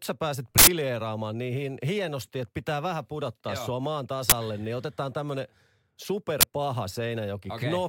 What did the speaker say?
sä pääset brilleeraamaan niin hienosti, että pitää vähän pudottaa Joo. sua maan tasalle, niin otetaan tämmönen superpaha Seinäjoki okay.